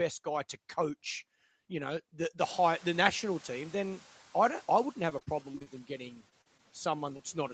best guy to coach, you know, the the high the national team, then I don't I wouldn't have a problem with them getting someone that's not